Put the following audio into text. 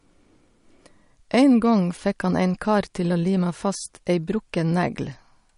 Ein gong fekk han ein kar til å lima fast ei brukken negl.